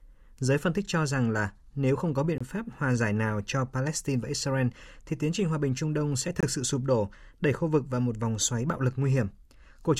Giới phân tích cho rằng là nếu không có biện pháp hòa giải nào cho Palestine và Israel, thì tiến trình hòa bình Trung Đông sẽ thực sự sụp đổ, đẩy khu vực vào một vòng xoáy bạo lực nguy hiểm. Cuộc